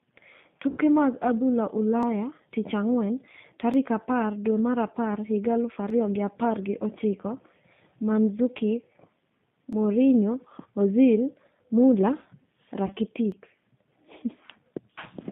Tuke mag adhula Ulaya Tich Ang'wen, tarik apar dwe mar apar higa aluf ariyo gi apar gi ochiko: Mandzukic, Mourinho, Ozil, Muller, Rakitic